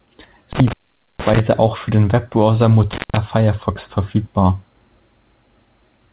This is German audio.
zeitweise auch für den Webbrowser Mozilla Firefox verfügbar.